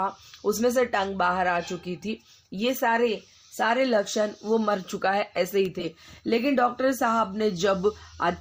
था उसमें से टंग बाहर आ चुकी थी ये सारे सारे लक्षण वो मर चुका है ऐसे ही थे लेकिन डॉक्टर साहब ने जब